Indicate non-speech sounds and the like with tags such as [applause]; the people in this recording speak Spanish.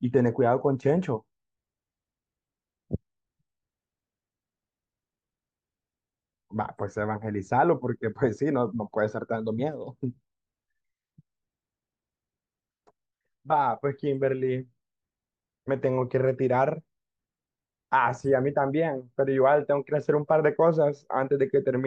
y tener cuidado con Chencho. Va, pues evangelizarlo, porque [laughs] pues sí, no, no puede estar dando miedo. Va, pues Kimberly, me tengo que retirar. Ah, sí, a mí también, pero igual tengo que hacer un par de cosas antes de que termine